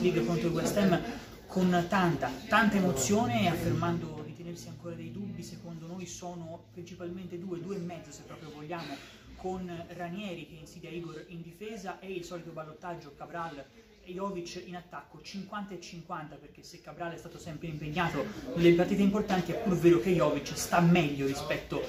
League contro il West Ham con tanta, tanta emozione affermando di tenersi ancora dei dubbi, secondo noi sono principalmente due, due e mezzo se proprio vogliamo, con Ranieri che insidia Igor in difesa e il solito ballottaggio Cabral Jovic in attacco 50 e 50 perché se Cabral è stato sempre impegnato nelle partite importanti è pur vero che Jovic sta meglio rispetto